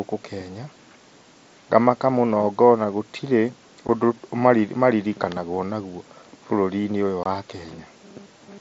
gũkũ Kenya, ngamaka mũno ngona gũtirĩ ũndũ mari maririkanagwo naguo bũrũri-inĩ ũyũ wa Kenya,